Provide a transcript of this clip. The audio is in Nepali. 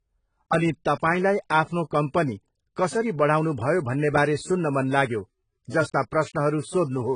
अनि 'तपाईँलाई आफ्नो कम्पनी कसरी बढाउनुभयो भन्नेबारे सुन्न मन लाग्यो!' जस्ता प्रश्नहरू सोध्नुहोस्।